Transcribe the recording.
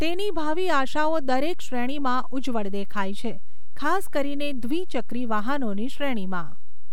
તેની ભાવિ આશાઓ દરેક શ્રેણીમાં ઉજ્જવળ દેખાય છે, ખાસ કરીને દ્વિ ચક્રી વાહનોની શ્રેણીમાં.